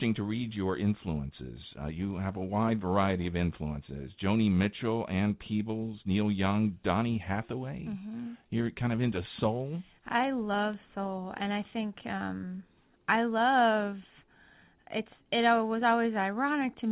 to read your influences. Uh, you have a wide variety of influences: Joni Mitchell, Ann Peebles, Neil Young, Donny Hathaway. Mm-hmm. You're kind of into soul. I love soul, and I think um, I love. It's it was always ironic to